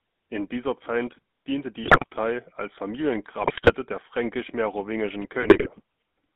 In dieser Zeit diente die Abtei als Familiengrabstätte der fränkisch-merowingischen Könige.